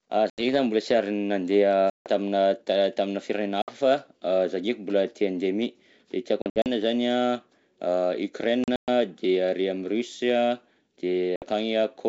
A io zany mbola sy ary nandeha taminà ta- taminà firenena hafa fa za ndreky mbola te handeha mi, de tiako andihanana zany an Ukraine an, de ary amy Russe an, de akagny an